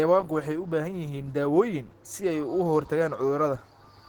Xayawaanku waxay u baahan yihiin dawooyin si ay uga hortagaan cudurrada.